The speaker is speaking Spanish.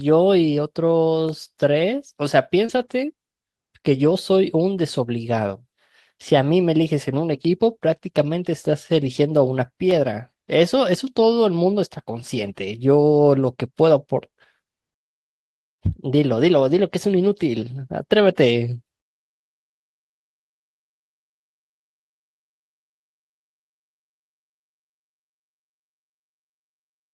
yo y otros tres, o sea, piénsate que yo soy un desobligado. Si a mí me eliges en un equipo, prácticamente estás eligiendo a una piedra. Eso, eso todo el mundo está consciente. Yo lo que puedo aportar Dilo, dilo, dilo que es un inútil. Atrévete.